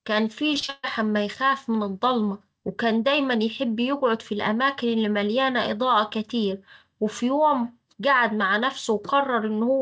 كان فيه شبح أما يخاف من الضلمة وكان دايما يحب يقعد في الأماكن اللي مليانة إضاءة كتير. وفي يوم قعد مع نفسه وقرر إن هوه